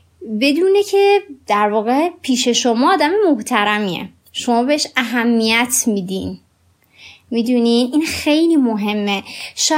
بدونه که در واقع پیش شما آدم محترمیه شما بهش اهمیت میدین میدونین این خیلی مهمه شاید